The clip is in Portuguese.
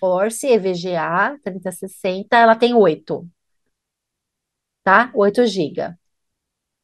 GeForce EVGA 3060, ela tem 8, tá? 8 gigas.